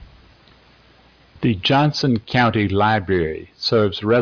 The Johnson County Library serves